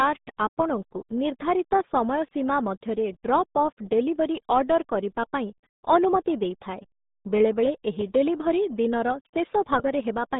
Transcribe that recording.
ଆପଣଙ୍କୁ ନିର୍ଦ୍ଧାରିତ ସମୟ ସୀମା ମଧ୍ୟରେ ଡ୍ରପ୍‌-ଅଫ୍‌ ଡେଲିଭରି ଅର୍ଡ଼ର କରିବା ପାଇଁ ଅନୁମତି ଦେଇଥାଏ ବେଳେବେଳେ ଏହି ଡେଲିଭରି ଦିନର ଶେଷ ଭାଗରେ ହେବାପାଇଁ